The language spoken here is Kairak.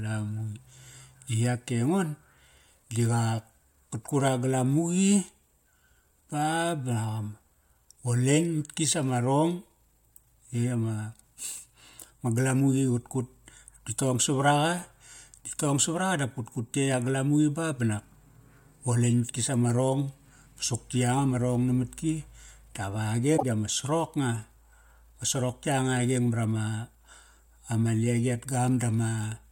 galamuqa. Yak engon, di qa kat kut a galamuqi ba ba voleng matki sama rong. Yey ama ma galamuqi i qat kut. Ri tong savar aqa. Ti tong savamuqi ba banak voleng matki sama rong. Sukta yanga ma rong namat ki. Dap a qeng di ama sarok nga. Ma sarok yangya a qeng marama, ama liaqi at gam dama,